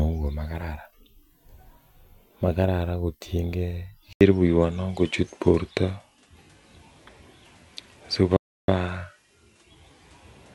makararan kotienge kochut borta sikoba